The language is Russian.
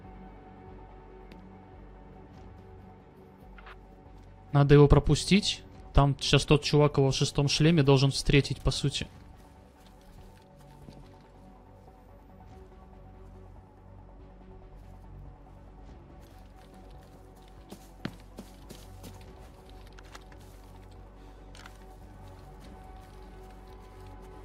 Надо его пропустить. Там сейчас тот чувак его в шестом шлеме должен встретить, по сути.